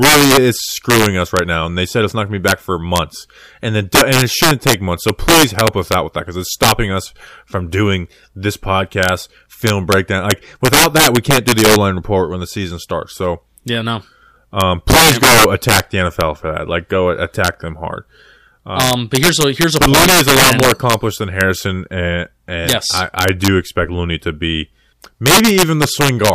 really is screwing us right now. And they said it's not going to be back for months, and then and it shouldn't take months. So please help us out with that because it's stopping us from doing this podcast film breakdown. Like without that, we can't do the O line report when the season starts. So yeah, no. Um, please yeah. go attack the NFL for that. Like, go attack them hard. Um, um, but here's a here's a. But point, Looney is a lot and... more accomplished than Harrison, and, and yes, I, I, do expect Looney to be maybe even the swing guard.